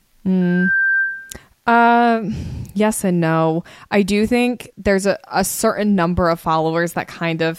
mm. Um, yes and no. I do think there's a, a certain number of followers that kind of